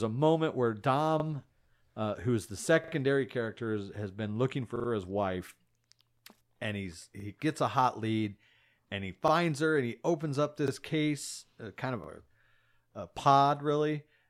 a moment where Dom, uh, who is the secondary character, is, has been looking for his wife, and he's he gets a hot lead, and he finds her, and he opens up this case, uh, kind of a, a pod, really,